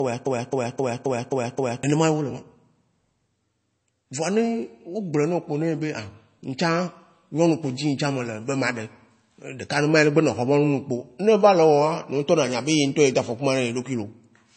ne ma e wo le ma. Vɔa ne o gblɔe nao ne o be ŋtsã nyɔnu ke ŋtsi ŋtsã me le be ma ɖe ɖeka ne ma ye be nɔ mɔ nu kpo, no be alɔa wo ŋtɔ alɔ be ye ŋtɔ ye nye edafo kɔ ma ne edo kui lo.